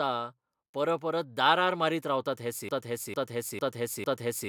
परपरत दारार मारीत रावतात हे सेल्समॅन.